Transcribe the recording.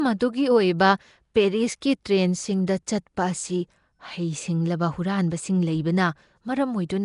ꯑꯗꯨꯒꯤ ꯑꯣꯏꯕ ꯄꯦꯔꯤꯁꯀꯤ ꯇ꯭ꯔꯦꯟꯁꯤꯡꯗ ꯆꯠꯄ ꯑꯁꯤ ꯍꯩꯁꯤꯡꯂꯕ ꯍꯨꯔꯥꯟꯕꯁꯤꯡ ꯂꯩꯕꯅ ꯃꯔꯝ ꯑꯣꯏꯗꯨꯅ